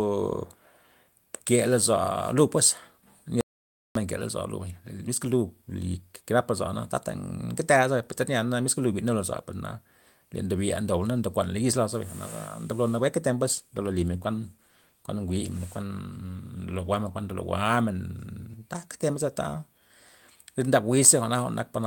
bkea lozo'a lu pues, na nye men ke lozo'a lu bay miska lu mbli kenap lozoa'na ta nketea' zebay nya miska lu mbii'nua lozo'a na le ndob yia ndob na ndokuanla yiz lo'a zebay jwa'na za nawue kete pues lo limen kuan kuan jwi'men kuan lo jwa'men jwa'n lo jwa'men taja nkete men zebay ta iz ndab wyz jwa'na jwa'n par na